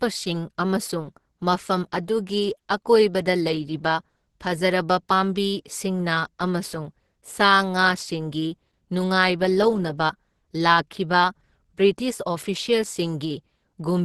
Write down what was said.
ꯑꯃꯁꯨꯡ ꯃꯐꯝ ꯑꯗꯨꯒꯤ ꯑꯀꯣꯏꯕꯗ ꯂꯩꯔꯤꯕ ꯐꯖꯔꯕ ꯄꯥꯝꯕꯤ ꯁꯤꯡꯅꯥ ꯑꯃꯁꯨꯡ ꯁꯥ ꯉꯥꯁꯤꯡꯒꯤ ꯅꯨꯡꯉꯥꯏꯕ ꯂꯧꯅꯕ ꯂꯥꯛꯈꯤꯕ ꯕ꯭ꯔꯤꯇꯤꯁ ꯑꯣꯐꯤꯁ꯭ꯌꯦꯜꯁꯤꯡꯒꯤ